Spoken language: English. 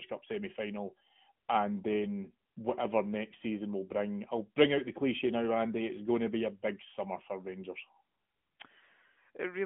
Cup semi final, and then whatever next season will bring. I'll bring out the cliche now, Andy. It's going to be a big summer for Rangers. It really